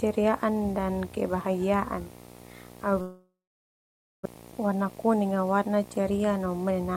keceriaan dan kebahagiaan. Au warna kuning ah warna ceria no